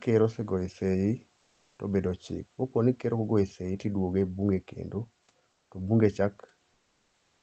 ker osegoye sei tobedo chik. Koponi ker okogoye sei, tidwoke e bunge kendo to bunge chak